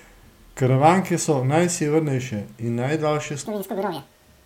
Karavanke so najsevernejše in najdaljše slovensko gorovje.